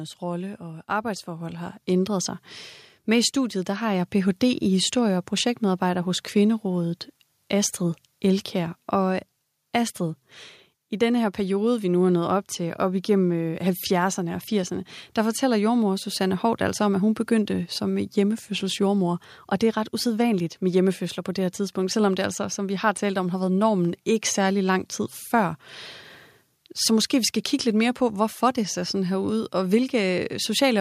rolle og arbejdsforhold har ændret sig. Med i studiet, der har jeg Ph.D. i historie og projektmedarbejder hos Kvinderådet, Astrid Elkær. Og Astrid, i denne her periode, vi nu er nået op til, op igennem 70'erne øh, og 80'erne, der fortæller jordmor Susanne Hovd altså om, at hun begyndte som hjemmefødselsjordmor, og det er ret usædvanligt med hjemmefødsler på det her tidspunkt, selvom det altså, som vi har talt om, har været normen ikke særlig lang tid før. Så måske vi skal kigge lidt mere på, hvorfor det ser sådan her ud, og hvilke sociale